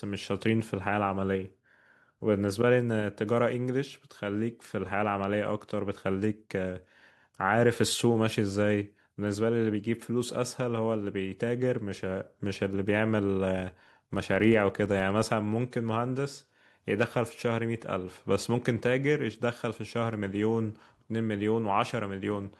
مش شاطرين في الحياة العملية وبالنسبة لي إن التجارة إنجليش بتخليك في الحياة العملية أكتر بتخليك عارف السوق ماشي ازاي بالنسبة لي اللي بيجيب فلوس أسهل هو اللي بيتاجر مش مش اللي بيعمل آه، مشاريع وكده يعني مثلا ممكن مهندس يدخل في الشهر مية ألف بس ممكن تاجر يدخل في الشهر مليون اتنين مليون وعشرة مليون